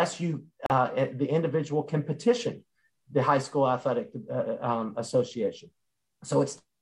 you uh, eh, the individual can petition the high school athletic uh, uh, um, association. So it's